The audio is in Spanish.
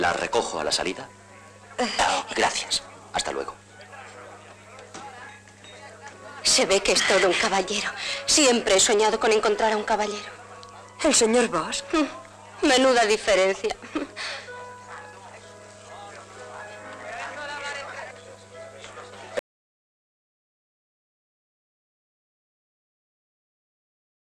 ¿La recojo a la salida? Eh. gracias. Hasta luego. Se ve que es todo un caballero. Siempre he soñado con encontrar a un caballero. ¿El señor Bosch? Mm, menuda diferencia. El